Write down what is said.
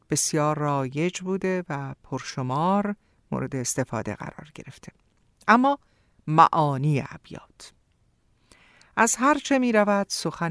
بسیار رایج بوده و پرشمار مورد استفاده قرار گرفته اما معانی ابیات از هر چه می رود سخن